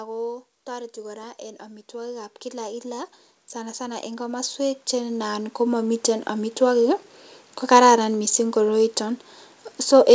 ako toreti koraa en omitwokikab kila kila sana sana en komoswek chenan komomiten omitwogik ko Kararan missing' koroiton so